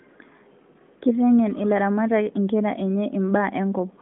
Keitengen ilaramatak inkera enye ibaa enkop